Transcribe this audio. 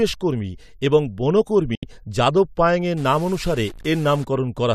পরিবেশকর্মী এবং বনকর্মী যাদব পায়েংয়ের নাম অনুসারে এর নামকরণ করা